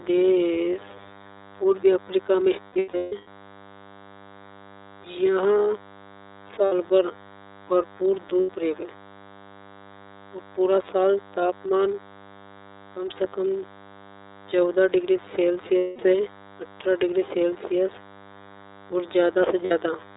देश पूर्वी अफ्रीका में स्थित हे यहां साल भर भरपूर धूप रेवे है। और पूरा साल तापमान कम से कम चौदह डिग्री सेल्सियस से अठारह डिग्री सेल्सियस और ज्यादा से ज्यादा